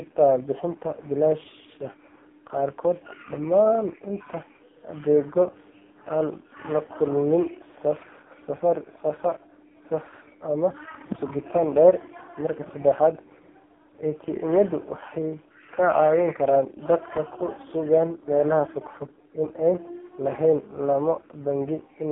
xitaa bixinta biilasha qaarkood dhammaan intaa adigoo aan la kulmin saf ama sugitaan dheer. Marka saddexaad, ATM-yadu waxay ka caawin karaan dadka ku sugan meelaha fogfog ee aan lahayn laamo bangi